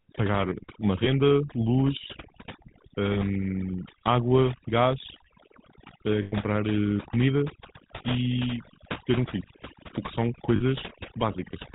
pagar uma renda, luz, ahm, água, gás. eh, comprar eh, comida e ter um filho. O que são coisas básicas.